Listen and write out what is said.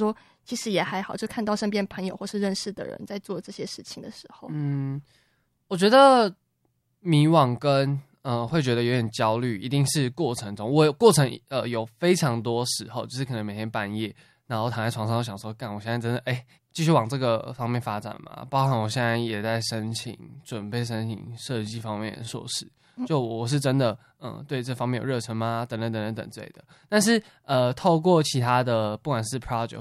说其实也还好，就看到身边朋友或是认识的人在做这些事情的时候，嗯，我觉得迷惘跟嗯会觉得有点焦虑，一定是过程中我过程呃有非常多时候，就是可能每天半夜然后躺在床上想说，干，我现在真的哎继续往这个方面发展嘛？包含我现在也在申请，准备申请设计方面的硕士。就我是真的，嗯，对这方面有热忱吗？等等等等等之类的。但是，呃，透过其他的，不管是 project